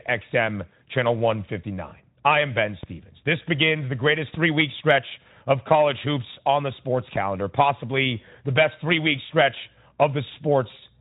XM Channel 159. I am Ben Stevens. This begins the greatest three week stretch of college hoops on the sports calendar, possibly the best three week stretch of the sports